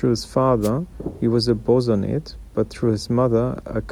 Through his father, he was a Bosonid, but through his mother, a